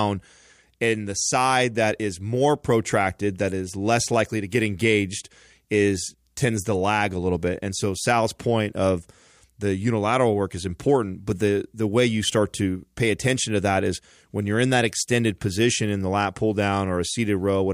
and the side that is more protracted, that is less likely to get engaged, is tends to lag a little bit. And so Sal's point of the unilateral work is important, but the the way you start to pay attention to that is when you're in that extended position in the lat pull down or a seated row,